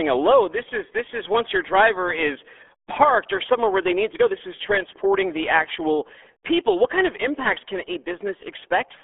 a load, this is this is once your driver is parked or somewhere where they need to go. This is transporting the actual people. What kind of impacts can a business expect